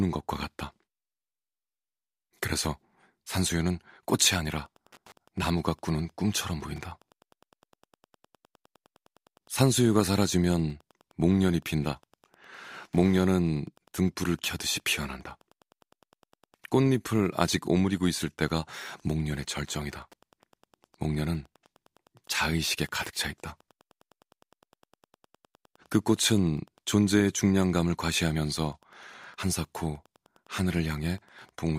것과 같다. 그래서 산수유는 꽃이 아니라 나무가 꾸는 꿈처럼 보인다. 산수유가 사라지면 목련이 핀다. 목련은 등불을 켜듯이 피어난다. 꽃잎을 아직 오므리고 있을 때가 목련의 절정이다. 목련은 자의식에 가득 차 있다. 그 꽃은 존재의 중량감을 과시하면서 한사코 하늘을 향해 봉우리를